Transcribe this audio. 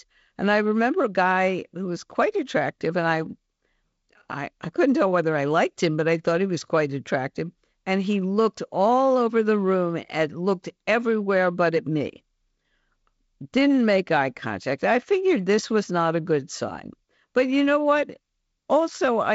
And I remember a guy who was quite attractive, and I, I, I couldn't tell whether I liked him, but I thought he was quite attractive. And he looked all over the room and looked everywhere but at me. Didn't make eye contact. I figured this was not a good sign. But you know what? Also, I,